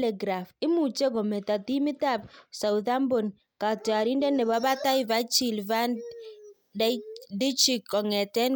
Telegraph; Imuche kometo timit ab Southampton katyrarindet nebo batai Virgil van Djik konget